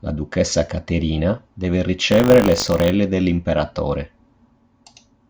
la duchessa Caterina deve ricevere le sorelle dell'Imperatore.